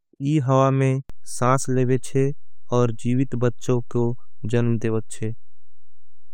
ये हवा में सांश लेवे। चे और जीवित बच्चों को जन्म देवत चे